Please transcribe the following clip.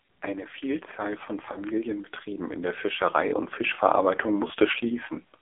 Eine Vielzahl von Familienbetrieben in der Fischerei und Fischverarbeitung musste schließen.